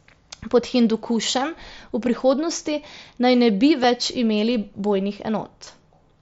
Pod Hindukušem v prihodnosti naj ne bi več imeli bojnih enot.